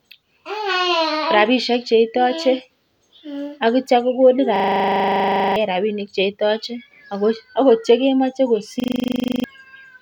rapinik cheitoche akitio kokitio kokonin ak cheitoche . Akot chekemoche kosir